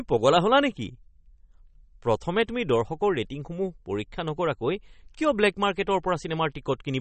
পগলা হ'লা নেকি? প্ৰথমে তুমি দৰ্শকৰ ৰেটিংসমূহ পৰীক্ষা নকৰাকৈ কিয় ব্লেক মাৰ্কেটৰ পৰা চিনেমাৰ টিকট